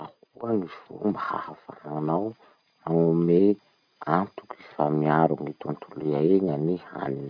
Ahoa gny fomba hahafahanao manome antoky fa miaro gny tontolo iaina ny haninao?